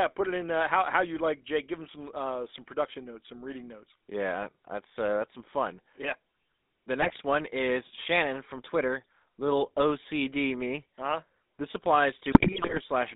put it in the, how how you like Jake. Give him some uh, some production notes, some reading notes. Yeah, that's uh, that's some fun. Yeah. The next one is Shannon from Twitter. Little OCD me. Huh. This applies to either slash